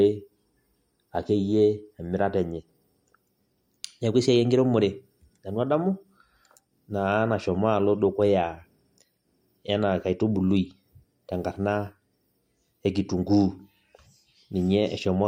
akeyie emirata enye neeku esiai enkiremore nanu adamu naa nashomo alo dukuya enaa enkaitubului tenkarna e kitunkuu ninye eshomoki